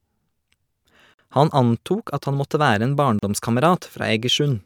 Han antok at han måtte være en barndomskamerat, fra Egersund.